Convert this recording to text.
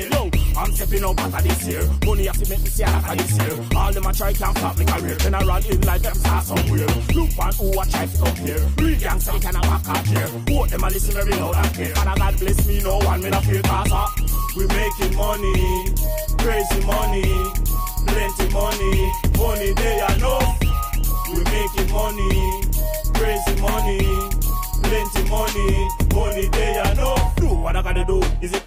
No, I'm stepping up after this year. Money have to make me see after this year. All them I try can't stop me career. Then I run in like them stars somewhere. Look on who I try to here? Real gangster can I walk out here. Both them I listen very loud and clear. And I God bless me, no one me not feel cause uh, we making money. Plenty money, plenty money, money day